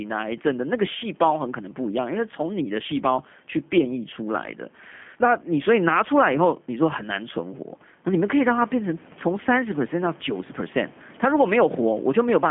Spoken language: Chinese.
的癌症的那个细胞很可能不一样，因为从你的细胞去变异出来的，那你所以拿出来以后，你说很难存活，那你们可以让它变成从三十 percent 到九十 percent，它如果没有活，我就没有办